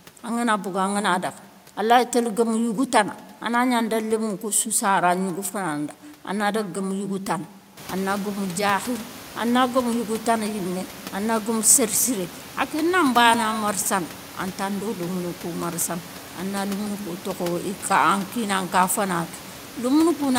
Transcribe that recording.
An ga na bogue an ga na dague, an laye tele guéme yougou tane, a na gnan da lémou kou sou sare an gnigou fana nda. An na dague guome yougou tane, an na guome diakhili. An na gomou yigou tane yimé, an na guome sére siré, a ké nan bana marsane, an nta ndo lémounou kou marsane. An nan lémounou kou tokho i ka an kinan ka fana ké. Lémounou kou na